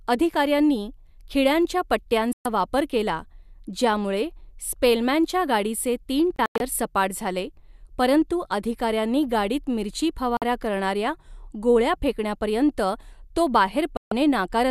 अधिकाऱ्यांनी 'खिळ्यांच्या पट्ट्यांचा' वापर केला ज्यामुळे स्पेलमॅनच्या गाडीचे तीन टायर सपाट झाले, परंतु अधिकाऱ्यांनी गाडीत मिरची फवारा करणाऱ्या गोळ्या फेकण्यापर्यंत तो बाहेर पडणे नाकारत